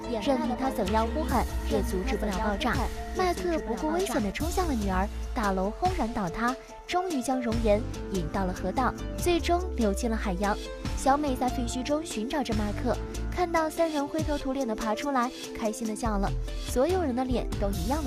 掩盖了麦克的声音，任凭他怎样呼喊，也阻止不了爆炸。麦克不顾危险地冲向了女儿。大楼轰然倒塌，终于将熔岩引到了河道，最终流进了海洋。小美在废墟中寻找着马克，看到三人灰头土脸的爬出来，开心的笑了。所有人的脸都一样的